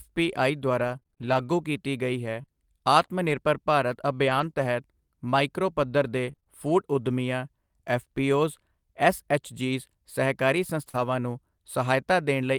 ਦੁਆਰਾ ਲਾਗੂ ਕੀਤੀ ਗਈ ਹੈ, ਆਤਮਨਿਰਭਰ ਭਾਰਤ ਅਭਿਆਨ ਤਹਿਤ ਮਾਈਕਰੋ ਪੱਧਰ ਦੇ ਫੂਡ ਉੱਦਮੀਆਂ, ਐੱਫਪੀਓਸ ਐੱਸਐੱਚਜੀਸ ਸਹਿਕਾਰੀ ਸੰਸਥਾਵਾਂ ਨੂੰ ਸਹਾਇਤਾ ਦੇਣ ਲਈ